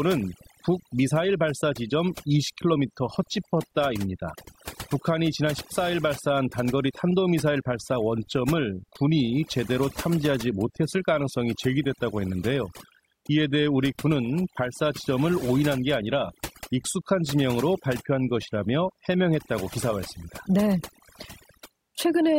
북 미사일 발사 지점 20km 헛짚었다입니다. 북한이 지난 14일 발사한 단거리 탄도미사일 발사 원점을 군이 제대로 탐지하지 못했을 가능성이 제기됐다고 했는데요. 이에 대해 우리 군은 발사 지점을 오인한 게 아니라 익숙한 지명으로 발표한 것이라며 해명했다고 기사화했습니다. 네. 최근에